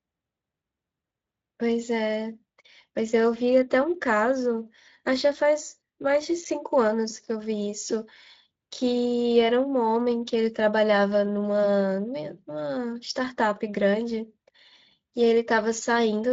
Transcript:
pois é, pois é, eu vi até um caso, acho que já faz mais de cinco anos que eu vi isso, que era um homem que ele trabalhava numa, numa startup grande, E ele estava saindo